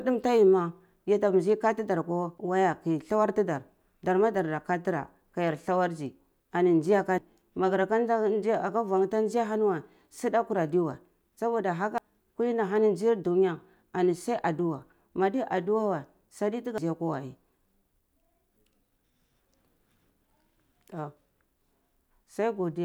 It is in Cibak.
pudum tayima yata mbuzi ka kati tadar akwa waya ki lawar tadar darma dada katara kayar lawarzi ani ndzai akande magara ka ndai aka vua ta nzai ah hani weh sudakur adewe saboda haka kuli ni ahani ndzar dunya ani sai adua madi adua weh sadi taga nzai akwa weh ai sai godiya